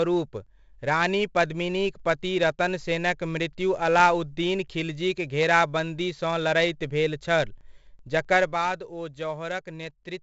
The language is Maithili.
रानी पद्मिनीक पति रतन सेनक मृत्यु अलाउद्दीन खिलजीक घेराबन्दीसँ लड़ैत भेल छल, जकर बाद ओ जौहरक नेतृत्व